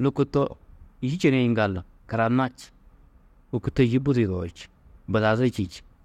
lôko to yî čenĩ yiŋgaldu kuranna či. Wôku to yî budi yudoi, budazi čî či,